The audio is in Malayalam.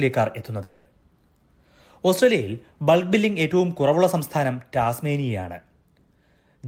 ഓസ്ട്രേലിയക്കാർ എത്തുന്നത് ഓസ്ട്രേലിയയിൽ ബൾക്ക് ബില്ലിംഗ് ഏറ്റവും കുറവുള്ള സംസ്ഥാനം ടാസ്മേനിയയാണ്